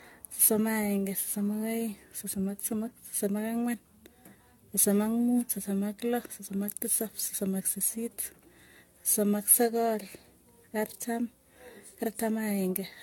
sosom ak ageng'e sosom ak aeng, sosom ak somok, sosom ak ang'wan, sosom ak mut, sosom ak loo, sosom ak tisap, sosom ak sisit, sosom ak sokol, artam, artam ak agen'ge,